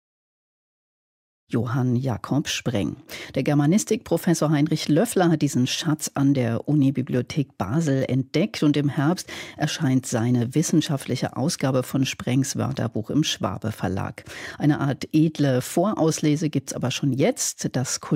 des Gelehrten Johann Jakob Spreng. Der Germanistikprofessor Heinrich Löffler hat diesen Schatz an der Unibibliothek Basel entdeckt und im Herbst erscheint seine wissenschaftliche Ausgabe von Sprengs Wörterbuch im Schwabe Verlag. Eine Art edle Vorauslese gibt es aber schon jetzt. Das